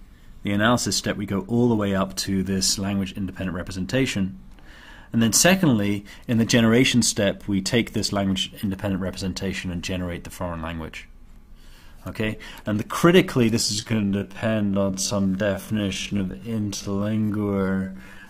the analysis step, we go all the way up to this language independent representation. And then secondly, in the generation step, we take this language independent representation and generate the foreign language. Okay, and the, critically, this is going to depend on some definition of interlingua,